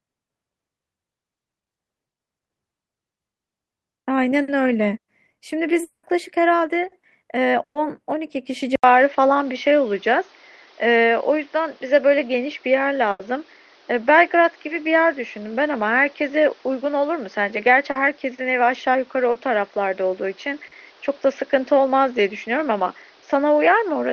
Aynen öyle. Şimdi biz yaklaşık herhalde e, 10-12 kişi civarı falan bir şey olacağız. E, o yüzden bize böyle geniş bir yer lazım. E, Belgrad gibi bir yer düşündüm ben ama herkese uygun olur mu sence? Gerçi herkesin evi aşağı yukarı o taraflarda olduğu için çok da sıkıntı olmaz diye düşünüyorum ama sana uyar mı orası?